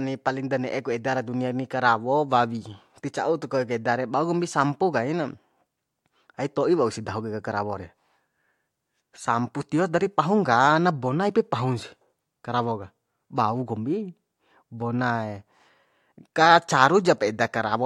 paling da ne'e ku eda ra dunia ni karawo wawi ti caut ko eda re bau kombi sampu kaina ai to'i wausi dahu kai karawo re sampu tio dari pahun ka na bona ipi pahun sih karawo ka bau kombi bonae kacaru jap eda karawo